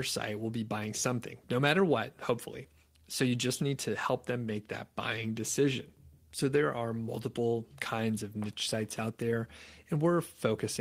site will be buying something, no matter what, hopefully. So you just need to help them make that buying decision. So there are multiple kinds of niche sites out there, and we're focusing,